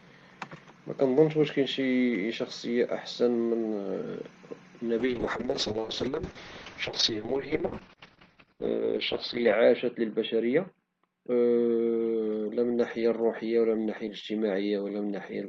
مكنظنش واش كيان شي شخصية احسن من شخصية النبي محمد، شخصية ملهمة، شخصية عاشت للبشرية لا من الناحية الروحية ولا من الناحية الاجتماعية ولا من ناحية